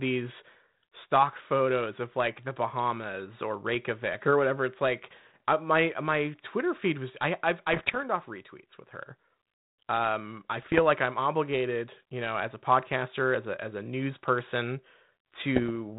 these stock photos of like the Bahamas or Reykjavik or whatever. It's like, uh, my my Twitter feed was I, I've I've turned off retweets with her um, I feel like I'm obligated, you know, as a podcaster, as a as a news person, to